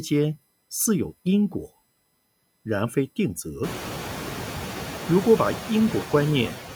间。似有因果，然非定则。如果把因果观念